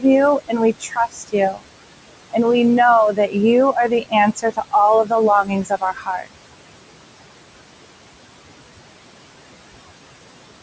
you and we trust you. And we know that you are the answer to all of the longings of our heart.